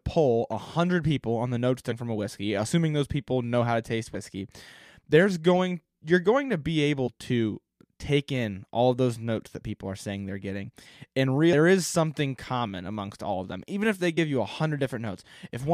poll 100 people on the notes they're from a whiskey, assuming those people know how to taste whiskey, there's going you're going to be able to take in all those notes that people are saying they're getting and realize there is something common amongst all of them. Even if they give you a hundred different notes, if